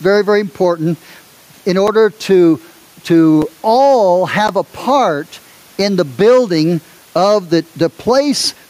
very, very important in order to, to all have a part in the building of the, the place